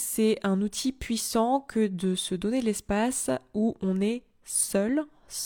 c'est un outil puissant que de se donner l'espace où on est seul, sans